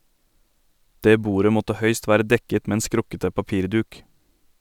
Det bordet måtte høyst være dekket med en skrukkete papirduk.